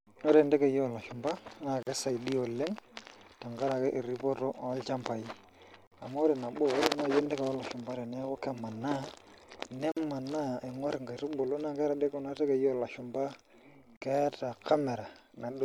Ore ntekei olashumpa na kisaidia oleng, tenkaraki erripoto olchambai. Amu ore nabo, ore nai enteke olashumpa teneeku kemanaa, nemanaa aing'or inkaitubulu na ore di kuna tekei olashumpa keeta camera